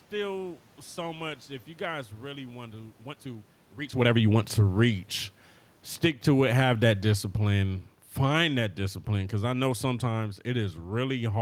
still so much if you guys really want to want to reach whatever you want to reach stick to it have that discipline find that discipline because i know sometimes it is really hard